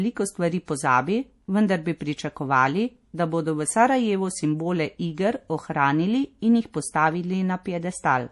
veliko stvari pozabi, vendar bi pričakovali, da bodo v Sarajevu simbole iger ohranili in jih postavili na piedestal.